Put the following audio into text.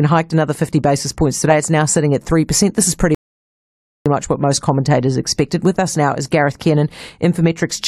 hiked another 50 basis points today. It's now sitting at 3%. This is pretty much what most commentators expected. With us now is Gareth Kiernan, Infometrics